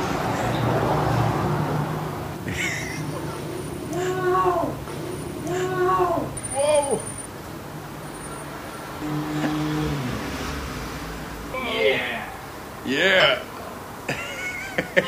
Yeah.